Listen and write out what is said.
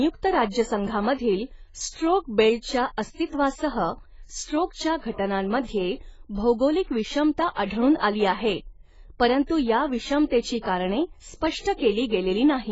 संयुक्त राज्यसंघामधील 'स्ट्रोक बेल्ट'च्या अस्तित्वासह स्ट्रोकच्या घटनांमध्ये भौगोलिक विषमता आढळून आली आहे, परंतु या विषमतेची कारणे स्पष्ट केली गेलेली